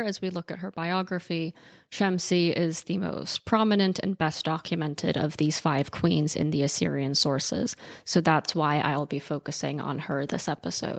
as we look at her biography, Shamsi is the most prominent and best documented of these five queens in the Assyrian sources. So that's why I'll be focusing on her this episode.